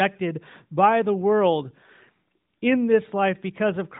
rejected by the world, in this life because of